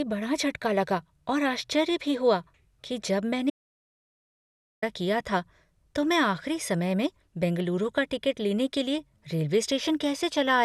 बड़ा झटका लगा और आश्चर्य भी हुआ कि जब मैंने किया था तो मैं आख़िरी समय में बेंगलुरु का टिकट लेने के लिए रेलवे स्टेशन कैसे चला